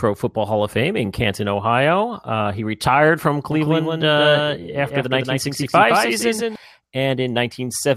Pro Football Hall of Fame in Canton, Ohio. Uh, he retired from Cleveland uh, after the 1965 season. And in 1971,